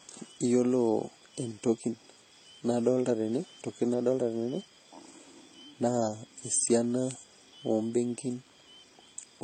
Iyiolo ntokitin nadolita tene naa esiana oo benkin olosho